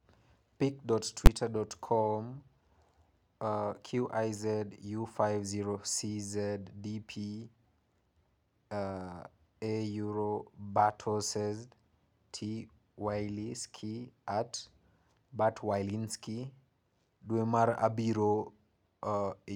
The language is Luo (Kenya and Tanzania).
pic.twitter.com/QizU5OCZdp — Bartosz T. WieliĹ„ski (@Bart_Wielinski) dwe mar abirio 18,